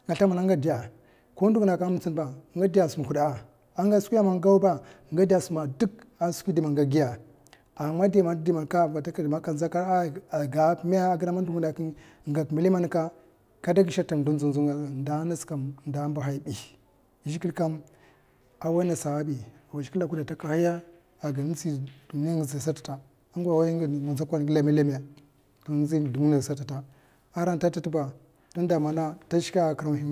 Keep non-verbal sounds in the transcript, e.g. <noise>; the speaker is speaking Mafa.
<unintelligible> ko ndo ngida kakke a mitsinaba ngada sim kuda'a a man skweme a nga gawa ngada sima'a duk skwi indi man ngagiya'a a man dimanka zhikle kam a wai nasabi wai zhikle gada takahaya i gid inzi nga satata luma lema inzi wudumnan satata arata fatba tunda mana ta shika a kir mam hinga